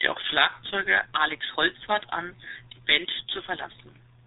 auch Schlagzeuger Alex Holzwarth an, die Band zu verlassen.